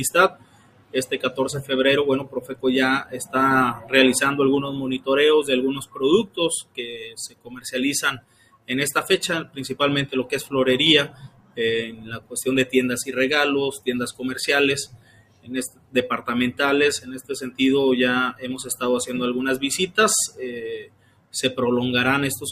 amistad. Este 14 de febrero, bueno, Profeco ya está realizando algunos monitoreos de algunos productos que se comercializan en esta fecha, principalmente lo que es florería, en la cuestión de tiendas y regalos, tiendas comerciales en departamentales. En este sentido ya hemos estado haciendo algunas visitas. Eh, se prolongarán estos